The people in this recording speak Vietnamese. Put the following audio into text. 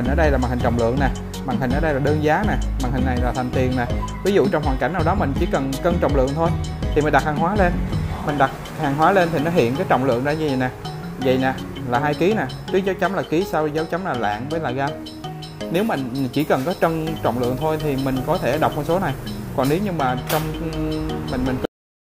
ở đây là màn hình trọng lượng nè màn hình ở đây là đơn giá nè màn hình này là thành tiền nè ví dụ trong hoàn cảnh nào đó mình chỉ cần cân trọng lượng thôi thì mình đặt hàng hóa lên mình đặt hàng hóa lên thì nó hiện cái trọng lượng ra như vậy nè vậy nè là hai kg nè trước dấu chấm là ký sau dấu chấm là lạng với là gam nếu mình chỉ cần có cân trọng lượng thôi thì mình có thể đọc con số này còn nếu như mà trong mình mình